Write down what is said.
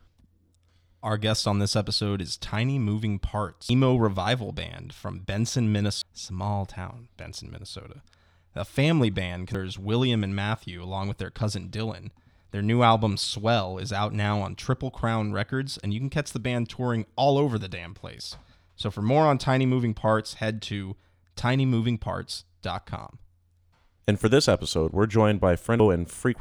Our guest on this episode is Tiny Moving Parts, emo revival band from Benson, Minnesota, small town, Benson, Minnesota. A family band brothers William and Matthew, along with their cousin Dylan. Their new album Swell is out now on Triple Crown Records, and you can catch the band touring all over the damn place. So for more on Tiny Moving Parts, head to tinymovingparts.com. And for this episode, we're joined by a friend and frequent